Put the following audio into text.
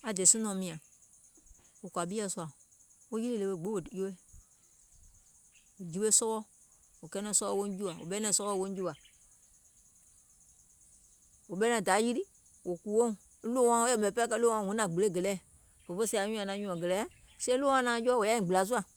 maŋ dè sunɔ̀ɔŋ mìȧŋ wò kɔ̀ȧ ɓieɛ̀ sùȧ, wo yilì ɗewe gbiŋ wò jiwe, wò jiwe sɔwɔ, wò kɛnɛŋ sɔwɔɔ̀ wòuŋ jìwà, wò ɓɛnɛ̀ŋ sɔwɔɔ̀ wouŋ jìwà, wò ɓɛnɛ̀ŋ da yilì, wò kùwòuŋ, wo ɗòwouɔ̀ŋ huŋ nȧŋ gbile gèlɛɛ̀, òfoo sèè nyùùŋ nyaŋ nȧn nyùɔ̀ŋ gèleɛ̀, sèè ɗòwouɔ̀ŋ naaŋ jɔ̀ wò yȧìŋ gbìlȧ sùȧ,